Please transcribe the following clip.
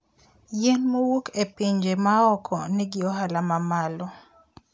Yien mowuok e pinje maoko nigi ohala mamalo.